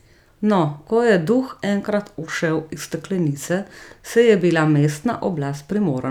No, ko je enkrat duh ušel iz steklenice, se je bila mestna oblast primorana